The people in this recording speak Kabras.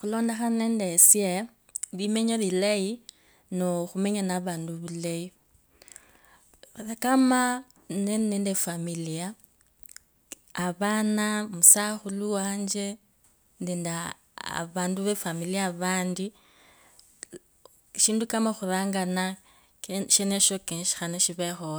Khulondakhana nende esie limenyalilayi nokhumenya neavandu vulayi. Kamaa nevere nende efamilia, avana, emusakhulu wanje nende avandu vefamilia avandu, eshindu kama okhurangana shenosho kenyakhana shivekhoo